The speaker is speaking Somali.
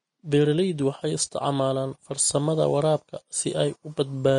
Beeraleydu waxay isticmaalaan farsamada waraabka si ay u badbaadiyaan